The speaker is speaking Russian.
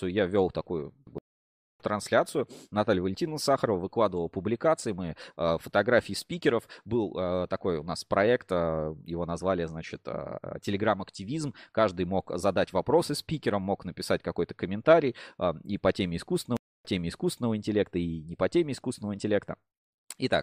я вел такую трансляцию. Наталья Валентиновна Сахарова выкладывала публикации, мы э, фотографии спикеров. Был э, такой у нас проект, его назвали, значит, «Телеграм-активизм». Каждый мог задать вопросы спикерам, мог написать какой-то комментарий и по теме искусственного интеллекта, и не по теме искусственного интеллекта. Итак,